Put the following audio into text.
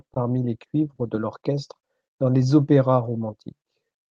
parmi les cuivres de l'orchestre dans les opéras romantiques.